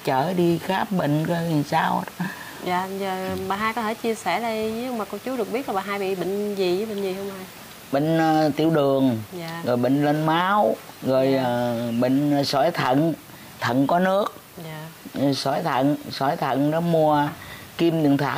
chở đi khám bệnh coi làm sao hết dạ giờ bà hai có thể chia sẻ đây với mà cô chú được biết là bà hai bị bệnh gì với bệnh gì không ai bệnh uh, tiểu đường dạ. rồi bệnh lên máu rồi dạ. uh, bệnh sỏi thận thận có nước dạ. Ờ, sỏi thận sỏi thận nó mua kim đường thảo